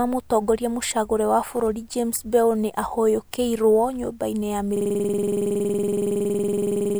wa mũtongoria mũcagũre wa bũrũri James Mbeu nĩ ahũyũkĩirwo nyũmba-inĩ ya